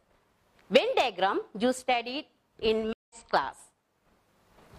Venn diagram you studied in maths class.